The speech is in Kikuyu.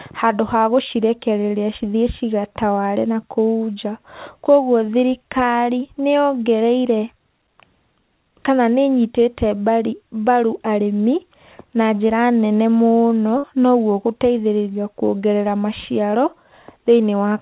handũ ha gucirekereria cithiĩ cigetaware na kũu nja, kogũo thirikari niyongereire kana nĩnyitĩte mbaru arĩmi na njĩra nene mũno, na ũguo gũteithĩrĩria kuongerera maciaro thĩiniĩ wa